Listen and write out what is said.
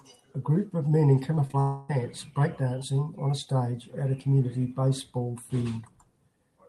A group of men in camouflage pants, breakdancing on a stage at a community baseball field.